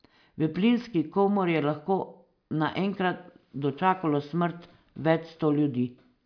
V plinski komori je lahko naenkrat dočakalo smrt več sto ljudi.